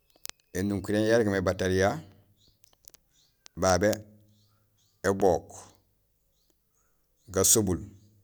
Énukuréén sarégmé batariya babé: ébook, gasobul,